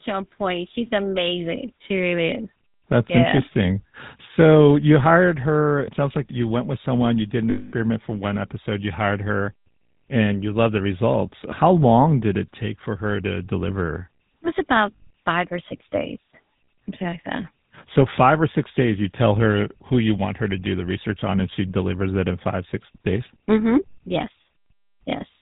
on point. She's amazing. She really is. That's yeah. interesting. So you hired her. It sounds like you went with someone, you did an experiment for one episode, you hired her, and you love the results. How long did it take for her to deliver? It was about five or six days, something like that. So five or six days, you tell her who you want her to do the research on, and she delivers it in five, six days? Mm-hmm. Yes. Yes.